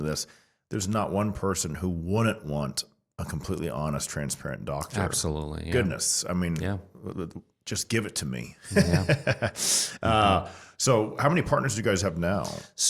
to this, there's not one person who wouldn't want a completely honest, transparent doctor. Absolutely. Yeah. Goodness. I mean, yeah. just give it to me. Yeah. uh, so, how many partners do you guys have now?